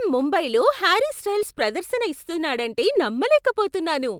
ముంబైలో Harry Styles ప్రదర్శన ఇస్తున్నాడంటే నమ్మలేకపోతున్నాను.